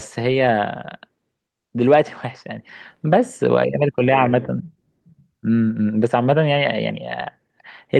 بس هي دلوقتي وحشة يعني بس وايام الكلية عامة م- م. بس عامة يعني يعني هي